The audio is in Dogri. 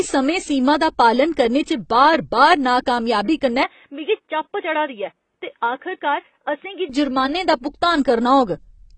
समें सीमा दा पालन करने च बार बार नाकामयाबी कन्नै मिगी चप चढ़ा दी ऐ ते आखरकार असें गी जुर्मानें दा भुगतान करना होग।